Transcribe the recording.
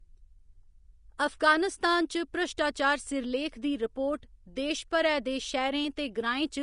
अफगानिस्तान च भ्रश्टाचार सिरलेख दी रिपोर्ट देश भरै दे शैह्‌‌‌रें ते ग्राएं च